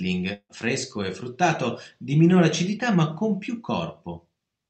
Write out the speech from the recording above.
Riesling, fresco e fruttato, di minor acidità ma con più corpo.